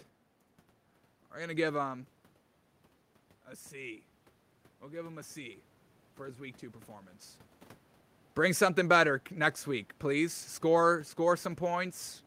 We're gonna give him a C. We'll give him a C for his week two performance. Bring something better next week, please. Score, score some points.